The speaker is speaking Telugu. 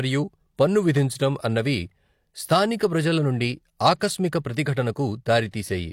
మరియు పన్ను విధించడం అన్నవి స్థానిక ప్రజల నుండి ఆకస్మిక ప్రతిఘటనకు దారితీశాయి.